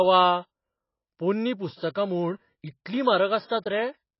देवा! पोरणीं पुस्तका म्हूण इतली म्हारग आसतात रे?